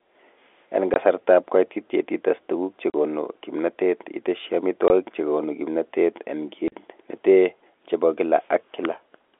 En kasartab koititiet ites tuguk chekonu kimnotet, itesyi amitwogik chekonu kimnotet en kit nete chebo kila ak kila.